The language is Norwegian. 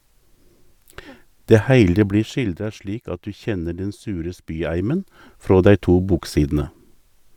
Det heile blir skildra slik at du kjenner den sure spyeimen frå dei to boksidene!